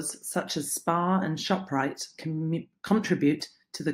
such as Spar and Shoprite contribute to the